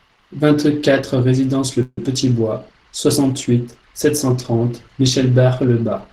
vingt-quatre résidence le Petit Bois, soixante-huit, sept cent trente, Michelbach-le-Bas